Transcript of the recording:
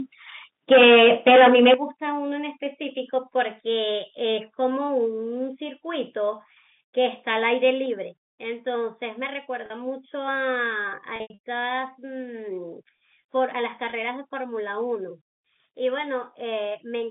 que, pero a mí me gusta uno en específico porque es como un circuito que está al aire libre. Entonces me recuerda mucho a, a estas, mm, for- a las carreras de Fórmula Uno. Y bueno, eh, me